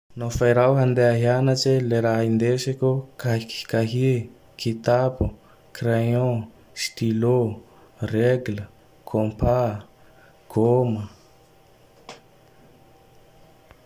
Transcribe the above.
Nao fa raho andeha hianatse. Le raha indesiko: Kahi-Kahie, Kitapo, Krayon, Stylo, Regla, Kômpa, Gôma.